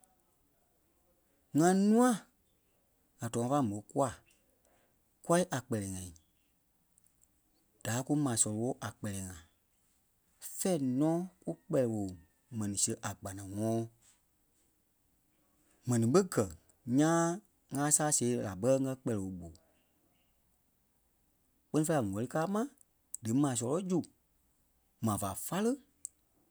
ŋa nûa ká tɔɔ ŋa mò kua, kûai a kpɛlɛɛ-ŋai da kú maa sɔlɔ ɓo a kpɛlɛɛ-ŋai fɛ̂ɛ nɔ́ ku kpɛlɛɛ wóo mɛni síɣe a kpanaŋɔɔi. Ḿɛni ɓé gɛ̀ ńyãa ŋa sáa see la bɛ ŋgɛ kpɛlɛɛ-wóo ɓó. Kpɛ́ni fêi la ŋwɛ́li káa maa dímaa sɔlɔ ɓo zu, maa fá fáleŋ